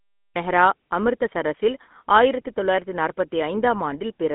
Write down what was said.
மெஹ்ரா அமிர்தசரஸில் ஆயிரத்து தொள்ளாயிரத்து நாற்பத்தைந்தாம் ஆண்டில்